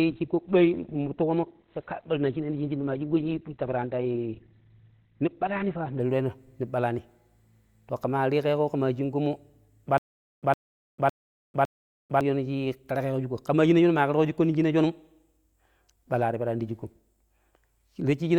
shiƙƙo ɗoi muttuƙo mmo cha kai bari naa shineeno shinji ne maa shingƙo shinnjimmo ta pera ni tei ni ɓalaani pa, nda wreeeno ni ɓaalani to ƙema riƙeƙeƙo, ƙe ma shinƙommo ne ɓalaani shon shi ƙerƙeekƙo shiƙƙo, ƙe maa shina shoon, maa ƙerƙo shiƙƙo nong shinaa shon, ɓala a ta peraani ti shiƙƙom. Rashi shina